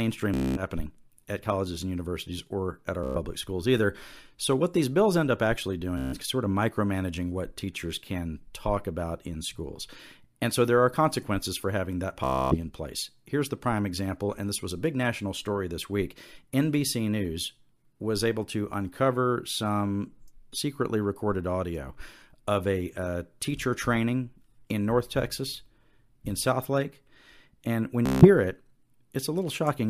mainstream happening at colleges and universities or at our public schools either. So, what these bills end up actually doing sort of micromanaging what teachers can talk about in schools. And so there are consequences for having that in place. Here's the prime example, and this was a big national story this week. NBC News was able to uncover some secretly recorded audio of a uh, teacher training in North Texas, in Southlake. And when hear it, it's a little shocking,